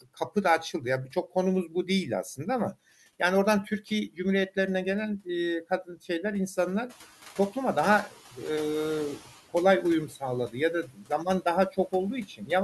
kapı da açıldı. Yani bu çok konumuz bu değil aslında ama yani oradan Türkiye Cumhuriyetlerine gelen e, kadın şeyler insanlar topluma daha e, kolay uyum sağladı ya da zaman daha çok olduğu için